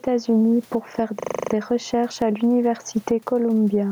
États-Unis pour faire des recherches à l'université Columbia.